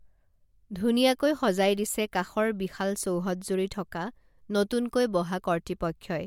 ধুনীয়াকৈ সজাই দিছে কাষৰ বিশাল চৌহদজুৰি থকা নতুনকৈ বহা কৰ্তৃপক্ষই